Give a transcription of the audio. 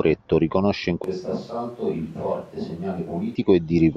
Moretto riconosce in questo assalto il forte segnale politico e di